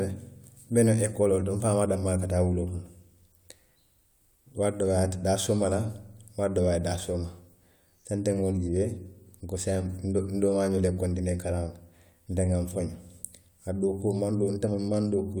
le, n be nuŋ ekooloo le to n faamaa danmaa le ka taa wuloo kono, waati doo a te daasooma la, waati doo a ye daasooma te nte ŋa wo le juubee, n ko saayiŋ n doomaa ñolu ye kontinee karaŋo la, nte n ŋa n foño kaatu dookuo n maŋ nte maŋ dookuu